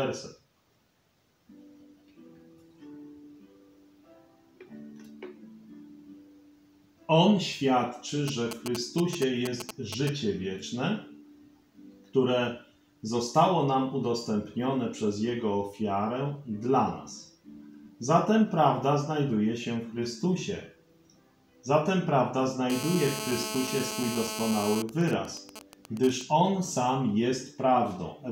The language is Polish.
werset. On świadczy, że w Chrystusie jest życie wieczne, które zostało nam udostępnione przez Jego ofiarę dla nas. Zatem prawda znajduje się w Chrystusie. Zatem prawda znajduje w Chrystusie swój doskonały wyraz, gdyż On sam jest prawdą.